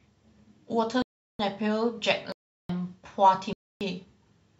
Walter Napier Jack and Phua Thin Kiay